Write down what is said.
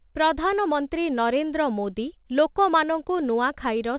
ପ୍ରଧାନମନ୍ତ୍ରୀ ନରେନ୍ଦ୍ର ମୋଦୀ, ଲୋକମାନଙ୍କୁ ନୂଆଁଖାଇର